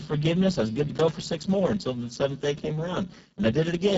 forgiveness. I was good to go for six more until the seventh day came around. And I did it again.